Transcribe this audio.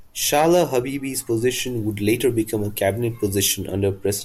Shahla Habibi's position would later become a cabinet position under President